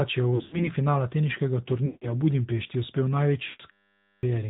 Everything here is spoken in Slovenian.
je v osmini finala teniškega turnirja v Budimpešti uspel največji karieri.